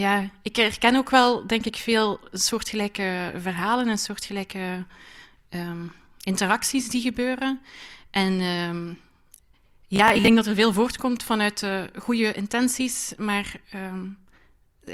ja, ik herken ook wel, denk ik, veel soortgelijke verhalen en soortgelijke ehm, interacties die gebeuren. En ehm, ja, ik denk dat er veel voortkomt vanuit goede intenties, maar uh,